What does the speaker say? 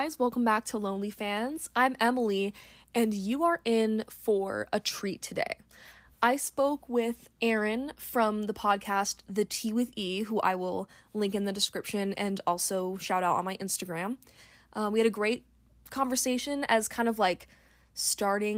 Welcome back to Lonely Fans. I'm Emily, and you are in for a treat today. I spoke with Erin from the podcast The Tea with E, who I will link in the description and also shout out on my Instagram. Uh, we had a great conversation as kind of like starting